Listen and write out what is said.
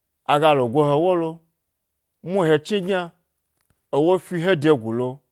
agalo go he wo lo, mulmi ha chni gyna ewo fi he degulo,